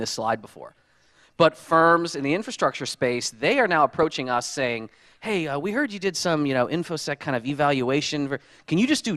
this slide before. But firms in the infrastructure space, they are now approaching us saying, hey, uh, we heard you did some, you know, InfoSec kind of evaluation. Can you just do